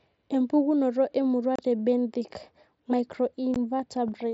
empukunoto emurua te benthic ,macroinvertbrate